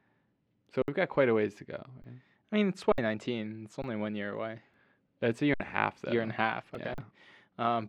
So we've got quite a ways to go. Right? I mean, it's 2019. It's only one year away. It's a year and a half, though. Year and a half. Okay. Yeah. Um,